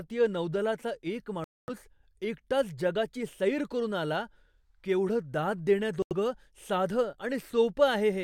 भारतीय नौदलाचा एक माणूस एकटाच जगाची सैर करून आला. केवढं दाद देण्याजोगं, साधं आणि सोपं आहे